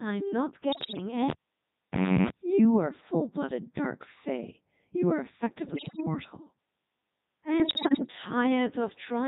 I'm not getting any You are full blooded dark fae. You are effectively immortal. And I'm tired of trying